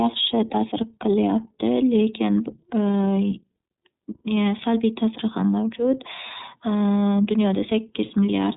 yaxshi ta'sir qilyapti. Lekin salbiy ta'siri ham mavjud. Dunyoda sakkiz milliard